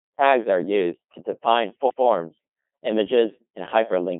Tags are used to define forms, images, and hyper-linking.